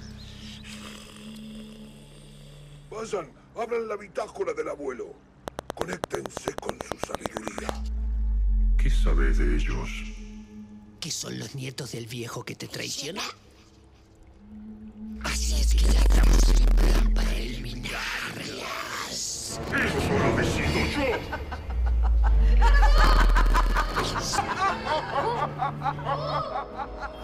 Pasan, ah. abran la bitácora del abuelo. Conéctense con su sabiduría. ¿Qué sabe de ellos? ¿Que son los nietos del viejo que te traiciona? Así es que ya estamos en plan.